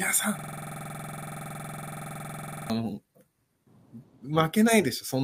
皆さんもう、負けないでしょ、そ